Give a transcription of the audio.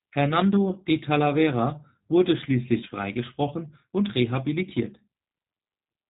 Hernando de Talavera wurde schließlich freigesprochen und rehabilitiert.